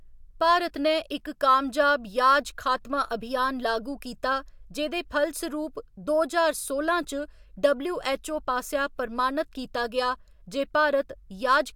भारत ने इक कामयाब याज खात्मा अभियान लागू कीता जेह्‌दे फलसरूप दो ज्हार सोलां च डबल्यू.ऐच्च.ओ. पासेआ प्रमाणत कीता गेआ जे भारत याज